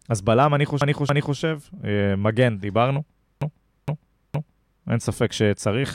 אז בלם, אני חושב, אה, מגן, דיברנו, אין ספק שצריך.